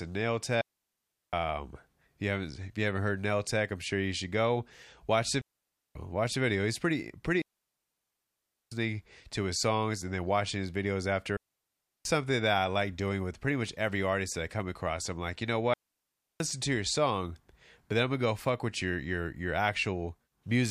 and Nail Tech. Um, if you haven't if you haven't heard Nail Tech, I'm sure you should go watch the bro. Watch the video. It's pretty pretty Listening to his songs and then watching his videos after. something that I like doing with pretty much every artist that I come across. I'm like, you know what? listen to your song, but then I'm gonna go fuck with your your your actual music